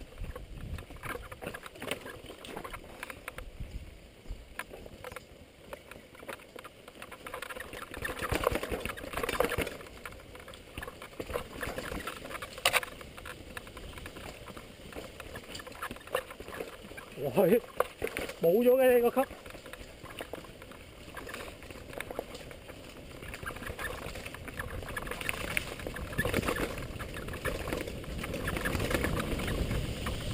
冇咗嘅呢個級。